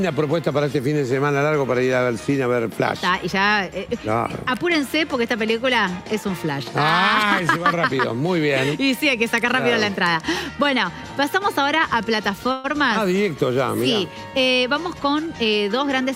propuesta para este fin de semana largo para ir al cine a ver Flash. Ah, y ya, eh, eh, apúrense porque esta película es un Flash. Ah, se va rápido, muy bien. Y sí, hay que sacar rápido la entrada. Bueno, pasamos ahora a plataformas. Ah, directo ya, mira. Sí, vamos con dos grandes